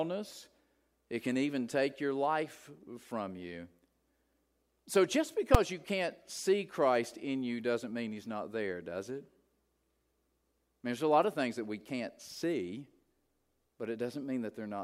wellness. It can even take your life from you. So just because you can't see Christ in you doesn't mean he's not there, does it? I mean, there's a lot of things that we can't see but it doesn't mean that they're not